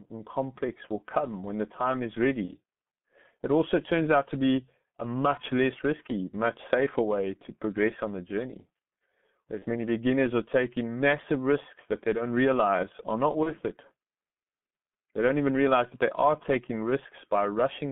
and complex will come when the time is ready. It also turns out to be a much less risky, much safer way to progress on the journey. Whereas many beginners are taking massive risks that they don't realize are not worth it. They don't even realize that they are taking risks by rushing